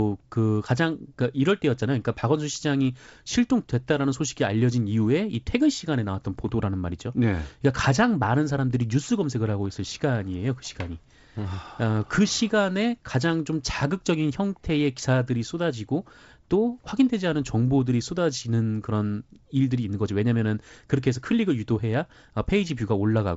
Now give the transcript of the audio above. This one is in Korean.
그 가장 그러니까 이럴 때였잖아요. 그러니까 박원순 시장이 실종됐다라는 소식이 알려진 이후에 이 퇴근 시간에 나왔던 보도라는 말이죠. 네. 그러니까 가장 많은 사람들이 뉴스 검색을 하고 있을 시간이에요. 그 시간이. 어, 그 시간에 가장 좀 자극적인 형태의 기사들이 쏟아지고 또 확인되지 않은 정보들이 쏟아지는 그런 일들이 있는 거죠. 왜냐면은 그렇게 해서 클릭을 유도해야 어, 페이지 뷰가 올라가고